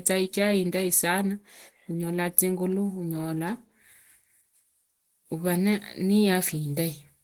ichai indai sana. unyola zingulu. unyola uvee niafya indai.